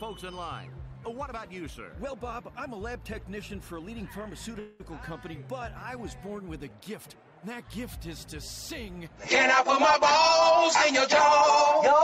folks in line. Uh, what about you, sir? Well, Bob, I'm a lab technician for a leading pharmaceutical company, but I was born with a gift. That gift is to sing. Can I put my balls in your jaw? Your